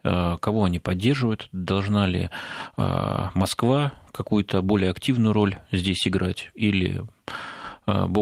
а, кого они поддерживают, должна ли Москва какую-то более активную роль здесь играть или Э, Богу